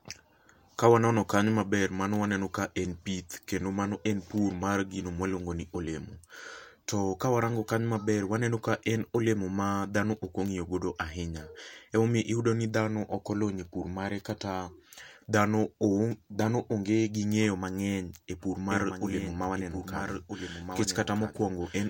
Ka wanono kanyo maber mano waneno ka en pith kendo mano en pur mar gino ma waluongo ni olemo. To kawarango kanyo maber waneno ka en olemo ma dhano ok ong'iyo godo ahinya. Emomiyo yudo ni dhano ok olony e pur mare kata dhano owuon dhano onge gi ng'eyo mang'eny e pur mar olemo mawaneno kani. Nikech kata mokuongo en